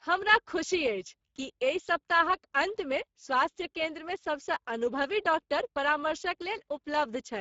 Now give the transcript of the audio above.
हमरा खुशी अछि कि एहि सप्ताहक अन्तमे स्वास्थ्य केन्द्रमे सबसँ अनुभवी डॉक्टर परामर्शक लेल उपलब्ध छथि